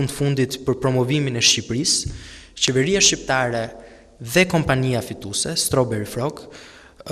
fund fundit për promovimin e Shqipërisë, qeveria shqiptare dhe kompania fituse, Strawberry Frog,